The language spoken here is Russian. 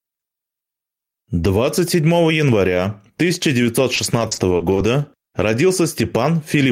27 января 1916 года родился Степан